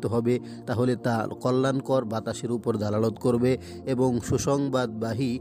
হবে তাহলে তা কল্যাণকর বাতাসের উপর দালালত করবে এবং সুসংবাদবাহী